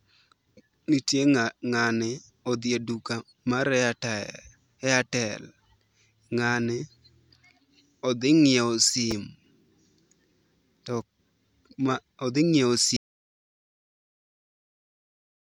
nitie ng'ani odhi e duka mar airtel, ng'ani odhi ng'iewo sim